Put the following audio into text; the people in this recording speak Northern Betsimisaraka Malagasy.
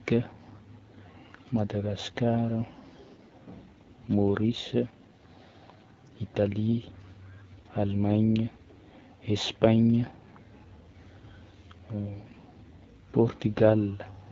Madagascar, Maurice, Italie, Allemagne, Espagne, Portugal.